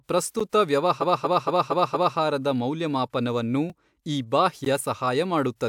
ಪ್ರಸ್ತುತ ವ್ಯವಹಾರದ ಮೌಲ್ಯಮಾಪನವನ್ನು ಈ ಬಾಹ್ಯ ಸಹಾಯ ಮಾಡುತ್ತದೆ.